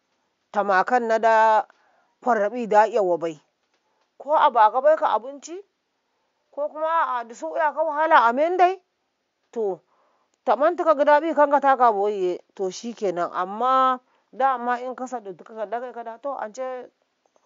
tama kannau da kwaraƃi da "yawabai ko abakabai ka waɗa, dusus "yakau bone a mendai to tamantika gidaƃi ka in ka dai ka a Ndagaiye kada to ancai